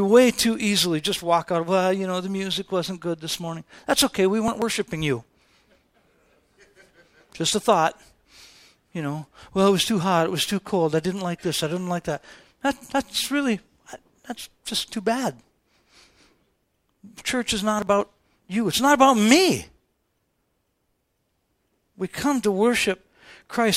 way too easily just walk out, well, you know, the music wasn't good this morning. That's okay, we weren't worshiping you. Just a thought. You know, well, it was too hot, it was too cold, I didn't like this, I didn't like that. that that's really, that's just too bad. Church is not about you, it's not about me. We come to worship Christ,